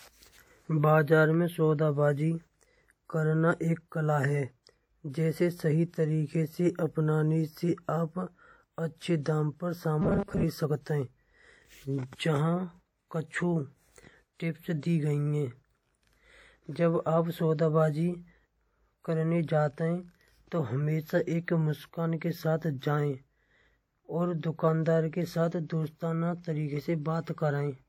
बाज़ार में सौदा बाजी करना एक कला है जैसे सही तरीके से अपनाने से आप अच्छे दाम पर सामान खरीद सकते हैं। यहाँ कुछ टिप्स दे गइ हैं जब आप सौदा बाजी करने जाते हैं तो हमेशा एक मुस्कान के साथ जाएँ और दुकानदार के साथ दोस्ताना तरीके से बात करें।